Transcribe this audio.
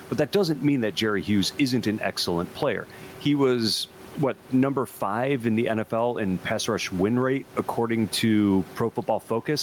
but that doesn't mean that Jerry Hughes isn't an excellent player. He was, what, number five in the NFL in pass rush win rate, according to Pro Football Focus.